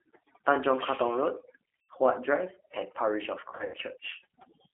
Tanjong Katong Road Huat Drive and Parish of Christ Church